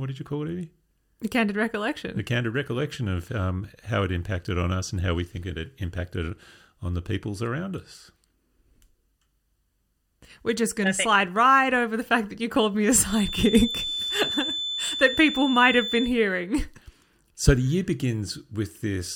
What did you call it, Evie? A candid recollection. A candid recollection of um, how it impacted on us and how we think it impacted on the peoples around us. We're just going to slide right over the fact that you called me a sidekick that people might have been hearing. So the year begins with this.